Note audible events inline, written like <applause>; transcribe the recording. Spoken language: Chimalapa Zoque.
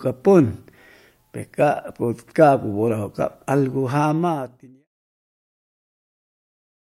ca pʉn <hesitation> capʉ bʉra cap algu jamtin llamʉ jun pʉcpa pero pe